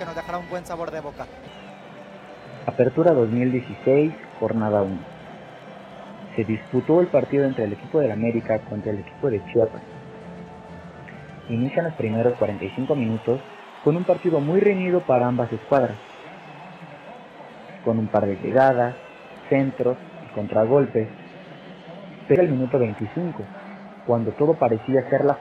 que nos dejará un buen sabor de boca. Apertura 2016, jornada 1 se disputó el partido entre el equipo del América contra el equipo de Chiapas. Inician los primeros 45 minutos con un partido muy reñido para ambas escuadras, con un par de llegadas, centros y contragolpes. Pero el minuto 25, cuando todo parecía ser la